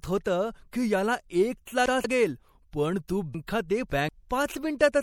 होतं की याला एक तास लागेल पण तू बँक खाते पाच मिनिटांतच